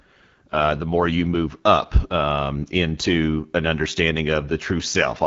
uh, the more you move up um, into an understanding of the true self.